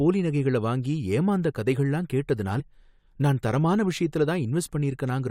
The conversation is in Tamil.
போலி நகைகள வாங்கி ஏமாந்த கதைகளல்லாம் கேட்ததுனால, நான் தரமான விஷயத்துலதான் இன்வெஸ்ட் பண்ணியிருக்கிறனாங்கற